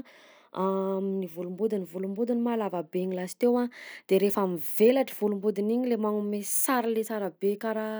amin'ny volom-bodiny, volom-bodiny ma lavabe igny lasteo a, de rehefa mivelatra volom-bodiny igny le magnome sary le tsara be karaha-